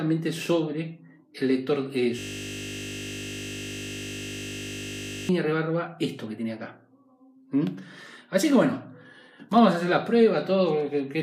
sobre el lector, eh, pequeña rebarba esto que tiene acá. ¿Mm? Así que bueno, vamos a hacer la prueba, todo, que, y